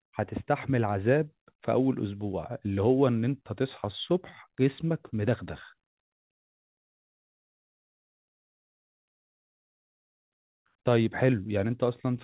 هتستحمل عذاب في أول أسبوع اللي هو إن أنت هتصحى الصبح جسمك مدغدغ طيب حلو يعني أنت أصلا